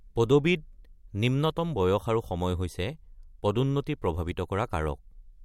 পদবীত নিম্নতম বয়স আৰু সময় হৈছে পদোন্নতি প্ৰভাৱিত কৰা কাৰক।